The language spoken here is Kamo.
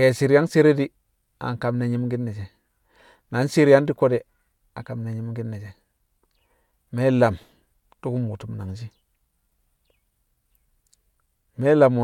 ke̱e̱shi̱ shi̱i̱r yang cere di̱, a kam ne̱ nyi̱mki̱n ne̱ she̱, na shi̱i̱r yang di̱kko̱ di̱, a nkam nẹ nyi̱mki̱n ne she̱, me̱ lam dṵkṵm wṵtṵb nangshi̱. Me̱ lam